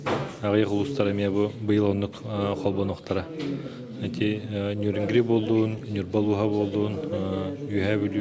агыйык улустар эме бу быйыл оннук колбоноктара эти нюрингри болдуун нюрбалуха болдуун үһә